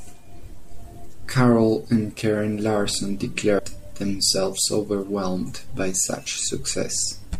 Carl and Karin Larsson declared themselves overwhelmed by such success.